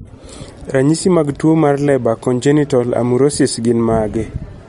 Ranyisi mag tuwo mar Leber congenital amaurosis gin mage?